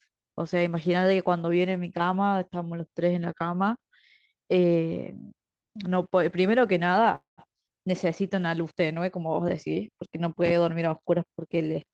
O sea, imagínate que cuando viene a mi cama, estamos los tres en la cama, eh, no puede- primero que nada, necesito una luz tenue, como vos decís, porque no puede dormir a oscuras porque le